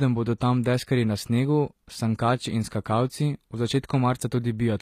teden bodo tam deskarji na snegu, sankači in skakalci, v začetku marca tudi